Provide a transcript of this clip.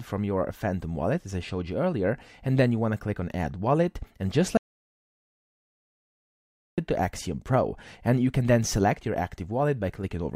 from your Phantom wallet, as I showed you earlier. And then you want to click on add wallet. And just to Axiom Pro. And you can then select your active wallet by clicking over